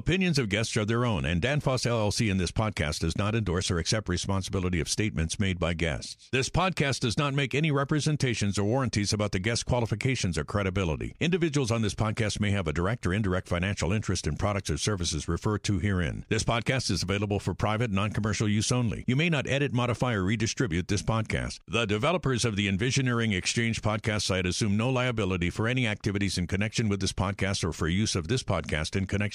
Opinions Opinions of guests are their own, and Danfoss LLC in this podcast does not endorse or accept responsibility of statements made by guests. This podcast does not make any representations or warranties about the guest qualifications or credibility. Individuals on this podcast may have a direct or indirect financial interest in products or services referred to herein. This podcast is available for private, non commercial use only. You may not edit, modify, or redistribute this podcast. The developers of the Envisioneering Exchange podcast site assume no liability for any activities in connection with this podcast or for use of this podcast in connection